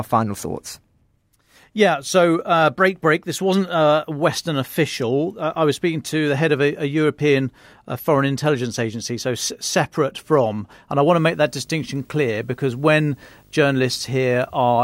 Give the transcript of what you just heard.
final thoughts. Yeah, so uh, break, break. This wasn't a Western official. Uh, I was speaking to the head of a, a European uh, foreign intelligence agency, so s- separate from. And I want to make that distinction clear because when journalists here are